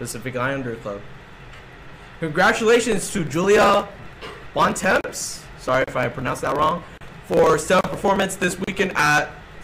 Pacific Islander Club. Congratulations to Julia Bontemps, sorry if I pronounced that wrong, for stellar performance this weekend at